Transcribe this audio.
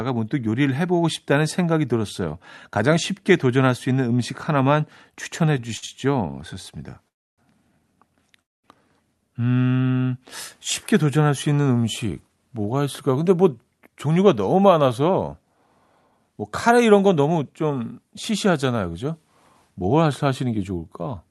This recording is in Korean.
문득 요리를 해보고 싶다는 생각이 들었어요. 가장 쉽게 도전할 수 있는 음식 하나만 추천해 주시죠. 썼습니다. 음, 쉽게 도전할 수 있는 음식 뭐가 있을까요? 근데 뭐 종류가 너무 많아서 뭐 카레 이런 건 너무 좀 시시하잖아요. 그죠? 뭘 하시는 게 좋을까?